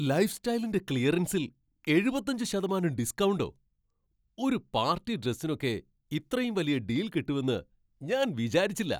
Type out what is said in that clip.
ലൈഫ്സ്റ്റൈലിന്റെ ക്ലിയറൻസിൽ എഴുപത്തഞ്ച് ശതമാനം ഡിസ്കൗണ്ടോ! ഒരു പാർട്ടി ഡ്രസ്സിനൊക്കെ ഇത്രയും വലിയ ഡീൽ കിട്ടുമെന്ന് ഞാൻ വിചാരിച്ചില്ല.